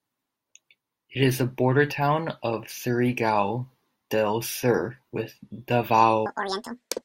It is a border town of Surigao del Sur with Davao Oriental.